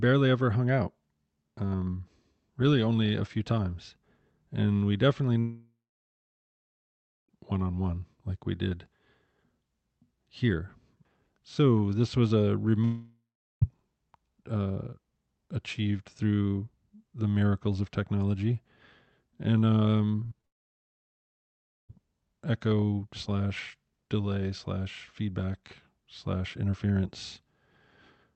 barely ever hung out. Um, really, only a few times. And we definitely one on one like we did here so, this was a remote uh, achieved through the miracles of technology. And, um, echo slash delay slash feedback slash interference